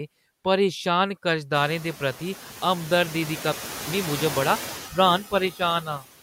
परेशान कर्जदारें दे प्रति हमदर्दी दी कमी मूजब बड़ा र्‌हान-परेशान आं।